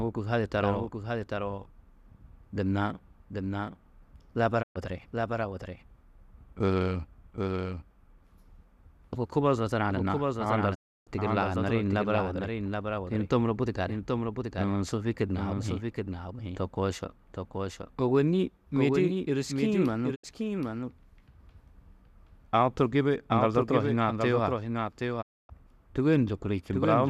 Tani wôku hadi taroo, gunna labara wuduri, uũ wôku kubo zo tarã gunna aũ aŋgaldo tigiri lahaniri ni labara wuduri. Yunu to muro budi gali uũ su fîkir i haŋiĩ, to koo ša, ôwonni mêdi êriskii-ĩ mannu aũ turo gibi aŋgaldo turo ho hinirã tuyuha, Tîge ni lukuri či, Burau